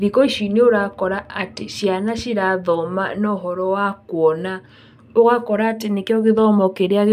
thikũ ici nĩ ũrakora atĩ ciana cirathoma na ũhoro wa kuona, ũgakora atĩ nĩkĩo, gĩthomo kĩrĩa